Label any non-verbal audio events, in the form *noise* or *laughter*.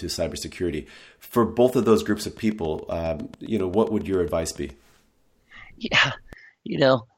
cybersecurity. For both of those groups of people, um, you know, what would your advice be? *laughs* yeah, you know,